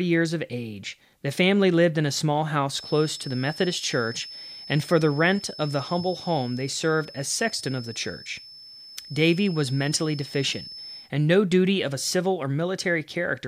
years of age. The family lived in a small house close to the Methodist church, and for the rent of the humble home, they served as sexton of the church. Davy was mentally deficient, and no duty of a civil or military character